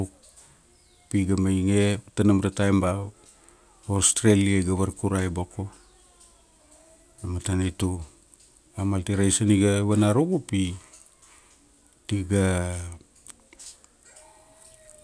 Piga mainge tanam ra taim ba, Australia iga varkurai boko. A matanitu. A Maltiration iga vana ruk upi, pi ga,